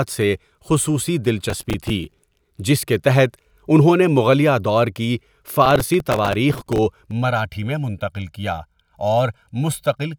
سے خصؤصی دلچسپی تھی جس کے تحت انہوں نے مغلیہ دور کی فارسی تواریخ کو مراٹھی میں منتقل کیا اور مستقل